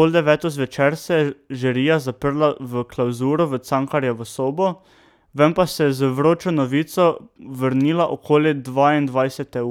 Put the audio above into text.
pol deveto zvečer se je žirija zaprla v klavzuro v Cankarjevo sobo, ven pa se je z vročo novico vrnila okoli dvaindvajsete